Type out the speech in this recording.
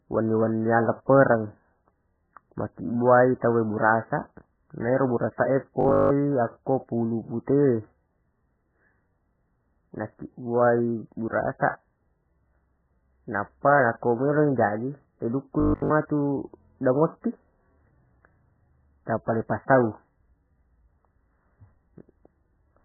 wenni-wenni alleppereng makkibbuaq i tawwe burasaq na ero burasaq e pole wi akko puluq pute we nakkibbuaq i burasaq nappa nakko melo ni jaji idukku ni tu matu dong otti tappa le pasau